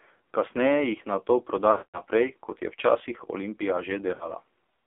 Kasneje jih nato prodati naprej, kot je včasih Olimpija že delala.